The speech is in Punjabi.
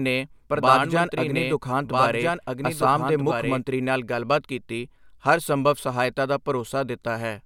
ਪ੍ਰਧਾਨ ਮੰਤਰੀ ਨੇ ਬਾਗ਼ਜਾਨ ਅਗਨੀ ਦੁਖਾਂਤ ਬਾਰੇ ਅਸਾਮ ਦੇ ਮੁੱਖ ਮੰਤਰੀ ਨਾਲ ਗੱਲਬਾਤ ਕੀਤੀ ਹਰ ਸੰਭਵ ਸਹਾਇਤਾ ਦਾ ਭਰੋਸਾ ਦਿੱਤਾ ਹੈ